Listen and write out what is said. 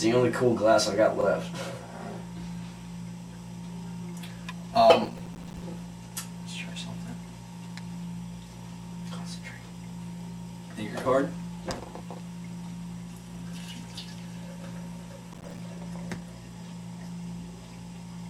the only cool glass I got left. Um, Need card?